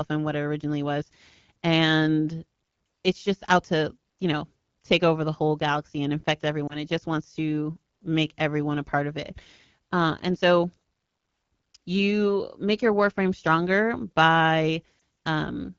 and what it originally was. And it's just out to, you know, take over the whole galaxy and infect everyone. It just wants to make everyone a part of it. Uh, and so you make your Warframe stronger by um,